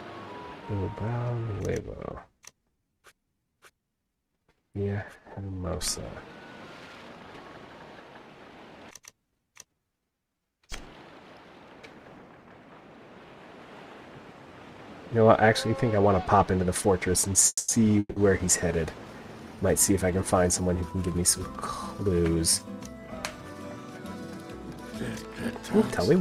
actually think I want to pop into the fortress and see where he's headed. Might see if I can find someone who can give me some clues. Ooh, tell me